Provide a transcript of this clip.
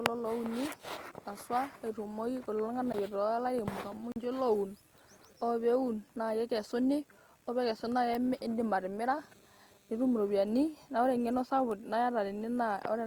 kulo louni haswa etumoyu kulo nganayio tolairemok amu ninche loun. ore peun naa kikesuni. ore pikesuni naa indi atiira nipik iropiyiani . naa ore engeno sapuk naata naa ore